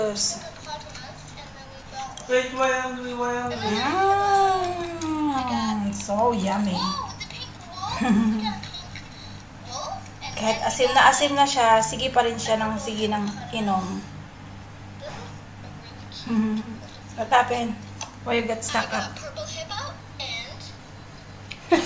juice. Wait, why hungry? Why hungry? Ah, so yummy. Kahit asim na asim na siya, sige pa rin siya ng sige ng inom. happened? you get stuck up?